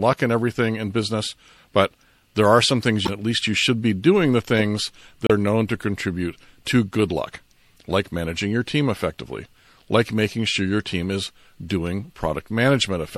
luck in everything in business there are some things at least you should be doing the things that are known to contribute to good luck, like managing your team effectively, like making sure your team is doing product management